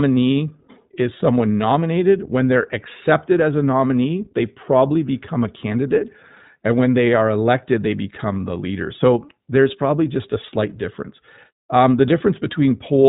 nominee is someone nominated. When they're accepted as a nominee, they probably become a candidate. And when they are elected, they become the leader. So there's probably just a slight difference. Um, the difference between polls